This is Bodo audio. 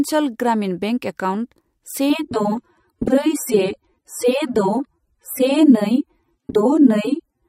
ग्रामिन बेंक एकाउन्ट से द' ब्रै से से द' से नै द' नै